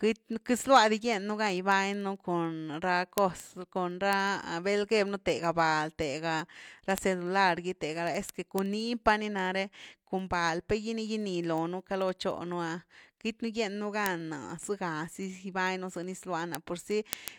quei-queity zlua dia gien nú gan givany nú cun ra cos, cun ra vel geby nú thega val, tegha ra celular gy thega ra, esque cun niipa ni na´re, cun val pa gy ni ginii lonu caloo chónu’a queitynú gien nú gan zëga zy givannu zëni zlua ná, purzy